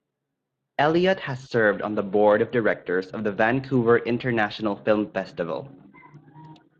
Elliott has served on the board of directors of the Vancouver International Film Festival.